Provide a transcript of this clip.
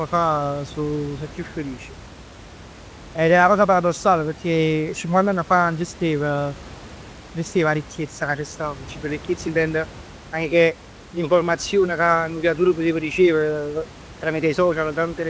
fa so so chiù felic. Eh proprio p' pecchè cinquant'ann fa stev. Nun stev 'a ricchezza ca c' sta oggi. P' ricchezza intend che l'informazione ca nu creatur putev ricev tramite 'e social, tramite le